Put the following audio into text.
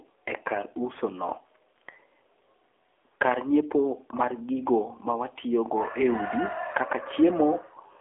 e kar usuno. Kar nyiepo mar gigo mawatiyogo e udi kaka chiemo,